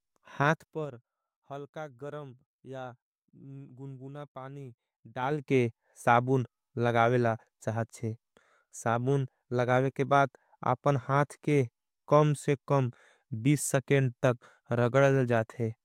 हाथ पर हलका गरम या गुनगुना पानी। डाल के साबुन लगावेला चाहचे। साबुन लगावे के बाद आपन हाथ के। कम से कम सकेंट तक रगडल जाते।